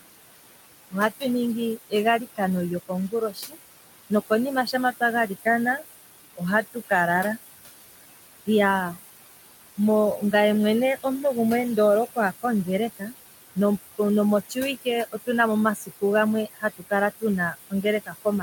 ohatu ningi egalikano lyo konguloshi, nokonima shampa twa galikana ohatu ka lala, ngaye mwene omuntu gumwe ndoole okuha kongeleka, nomotshiwike otunamo omasiku gamwe hatu kala tuna ongeleka komatango,